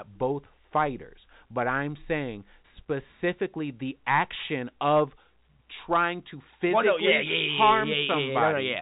both fighters, but I'm saying specifically the action of trying to physically harm somebody